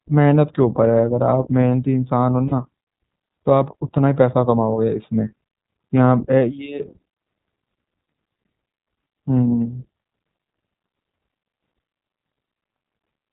मेहनत के ऊपर है अगर आप मेहनती इंसान हो ना तो आप उतना ही पैसा कमाओगे इसमें यहाँ ए, ये हम्म